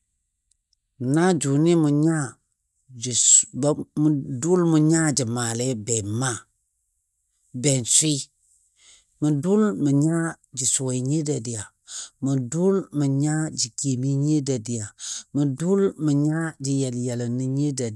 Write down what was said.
Na jʊnɨ nya jə mou dʊl mou nya jə maalei ben maa, ben swɨ. Mə dʊl mə nya jə kiyomi nyiyo dadiya, mə dʊl mə nya yalyalən nə nyiyo